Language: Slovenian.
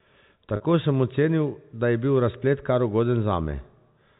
Tako sem ocenil, da je bil razplet kar ugoden zame.